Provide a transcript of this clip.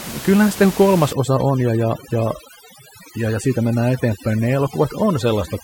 kyllähän sitten kolmas osa on, ja, ja, ja ja, ja siitä mennään eteenpäin, ne elokuvat on sellaista